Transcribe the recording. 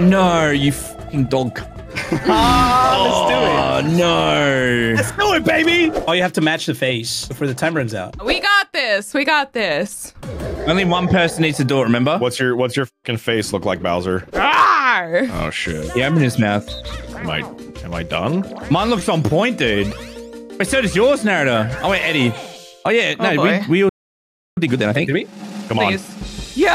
no, you fucking dog. oh, let's do it. Oh no. Let's do it, baby. Oh, you have to match the face before the time runs out. We got this. We got this. Only one person needs to do it, remember? What's your what's your fucking face look like, Bowser? Arr! Oh shit. Yeah, I'm in his mouth. Am I am I done? Mine looks on point, dude. Wait, so does yours, Narrator. Oh wait, Eddie. Oh yeah, no, oh, we, we all did good then. I think. Did we? Come Please. on.